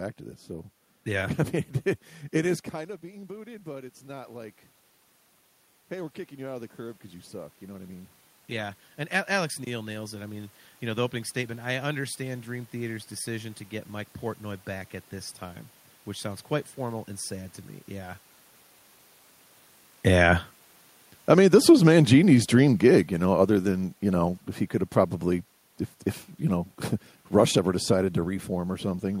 back to this. So yeah, I mean, it, it is kind of being booted, but it's not like, hey, we're kicking you out of the curb because you suck. You know what I mean? Yeah, and Alex Neal nails it. I mean, you know, the opening statement. I understand Dream Theater's decision to get Mike Portnoy back at this time, which sounds quite formal and sad to me. Yeah, yeah. I mean, this was Mangini's dream gig, you know. Other than you know, if he could have probably, if if you know, Rush ever decided to reform or something, which